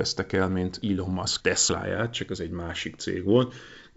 neveztek el, mint Elon Musk Tesláját, csak az egy másik cég volt,